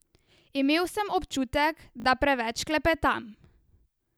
Imel sem občutek, da preveč klepetam.